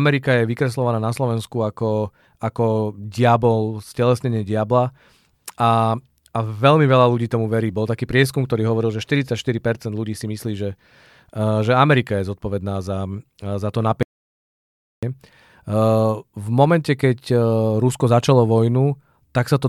Amerika je vykreslovaná na Slovensku ako, ako diabol, stelesnenie diabla a, a veľmi veľa ľudí tomu verí. Bol taký prieskum, ktorý hovoril, že 44% ľudí si myslí, že, že Amerika je zodpovedná za, za to napätie Eh, v momente, keď eh, Rusko začalo vojnu, tak sa to